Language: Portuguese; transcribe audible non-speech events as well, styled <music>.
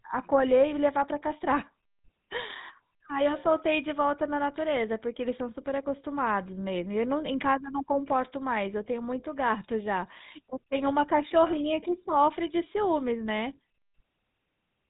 acolher e levar pra castrar. <laughs> Aí eu soltei de volta na natureza, porque eles são super acostumados mesmo. E Eu não, em casa eu não comporto mais, eu tenho muito gato já. Eu tenho uma cachorrinha que sofre de ciúmes, né?